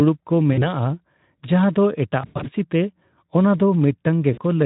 ᱫᱩᱲᱩᱵᱽ ᱠᱚ ᱢᱮᱱᱟᱜᱼᱟ ᱾ᱡᱟᱦᱟᱸ ᱫᱚ ᱮᱴᱟᱜ ᱯᱟᱹᱨᱥᱤ ᱛᱮ ᱚᱱᱟ ᱫᱚ ᱢᱤᱫᱴᱟᱝ ᱜᱮᱠᱚ